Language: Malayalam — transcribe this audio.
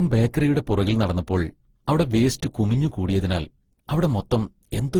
ബേക്കറിയുടെ പുറകിൽ നടന്നപ്പോൾ അവിടെ വേസ്റ്റ് കുമിഞ്ഞുകൂടിയതിനാൽ അവിടം മൊത്തം എന്തൊരു